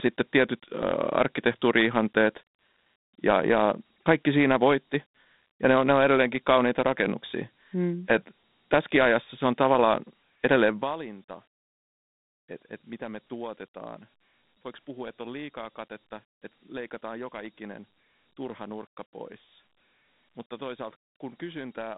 sitten tietyt arkkitehtuuriihanteet ja, ja kaikki siinä voitti. Ja ne on, ne on edelleenkin kauniita rakennuksia. Hmm. Et tässäkin ajassa se on tavallaan edelleen valinta, että et mitä me tuotetaan. Voiko puhua, että on liikaa katetta, että leikataan joka ikinen turha nurkka pois. Mutta toisaalta kun kysyntää